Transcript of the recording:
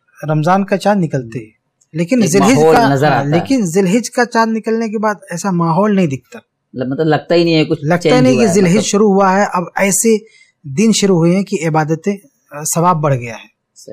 रमज़ान का चाँद निकलते हैं लेकिन जिलहिज का हाँ, लेकिन जिलहिज का चाँद निकलने के बाद ऐसा माहौल नहीं दिखता मतलब, मतलब लगता ही नहीं है कुछ लगता नहीं कि जिलहिज मतलब शुरू हुआ है अब ऐसे दिन शुरू हुए हैं कि इबादतें सवाब बढ़ गया है